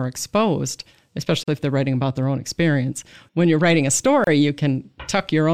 exposed especially if they're writing about their own experience. When you're writing a story, you can tuck your